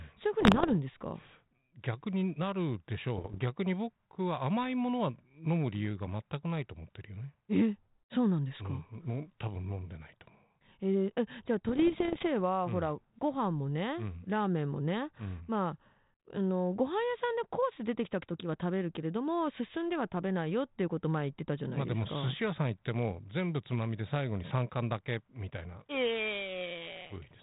そういうふうになるんですか逆になるでしょう逆に僕は甘いものは飲む理由が全くないと思ってるよねえそうなんですか、うん、多分飲んでないと思うえー、えじゃあ鳥居先生は、うん、ほらご飯もね、うん、ラーメンもね、うん、まああのご飯屋さんでコース出てきた時は食べるけれども進んでは食べないよっていうこと前言ってたじゃないですか、まあ、でも寿司屋さん行っても全部つまみで最後に3貫だけみたいなええー、で